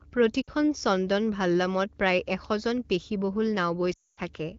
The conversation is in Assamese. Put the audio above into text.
প্ৰতিখন চন্দন ভাল্লামত প্ৰায় এশজন পেশীবহুল নাওবৈচা থাকে।